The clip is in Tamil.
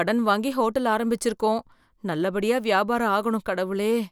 கடன் வாங்கி ஹோட்டல் ஆரம்பிச்சிருக்கோம், நல்லபடியா வியாபாரம் ஆகணும் கடவுளே.